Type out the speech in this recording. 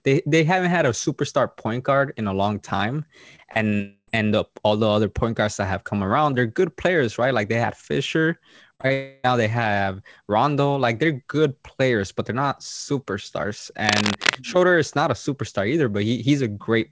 they they haven't had a superstar point guard in a long time and and the, all the other point guards that have come around they're good players right like they had Fisher right now they have Rondo like they're good players but they're not superstars and mm-hmm. Schroeder is not a superstar either but he, he's a great